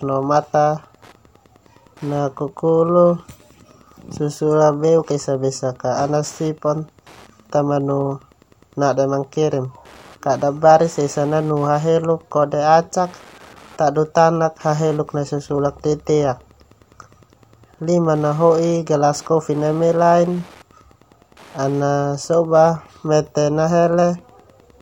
no matan a kakulu. Susulak beuk esa besak ka ana sipo ta manu nadek mankirim, kada baris esa manu haheluk kode acak tadu-tanak haheluk nai susulak ndia teak. Liman na hoi gelas kofi nai mei lain, ana soba mete nahele.